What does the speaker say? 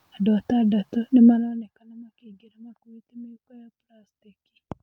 Andũatatatũnĩmaronekana makĩingïra makuite mĩhuko ya buracitĩki.